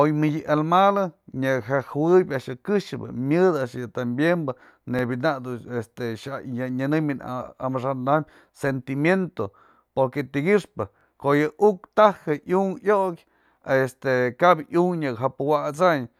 O'oy mëdyë almal nyak ja jëwëp a'ax je këxëbë myëdë tambien bë neyb nak este ya nyanëmyën amaxa'an am sentimiento porque ti'i kyëxpë ko'o yë uktaj iukë iokë, este kap iunk nyak ja puwat'san